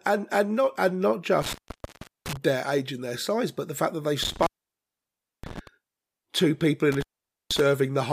and, and not and not just their age and their size, but the fact that they've two people in serving the